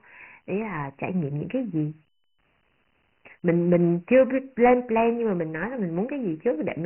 Ý là trải nghiệm những cái gì? mình mình chưa biết lên plan nhưng mà mình nói là mình muốn cái gì trước để